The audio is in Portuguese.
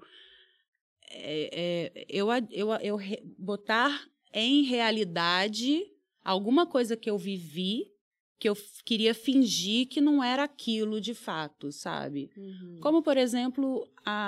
é, é, eu, eu, eu re, botar em realidade alguma coisa que eu vivi que eu queria fingir que não era aquilo de fato, sabe? Uhum. Como, por exemplo, a,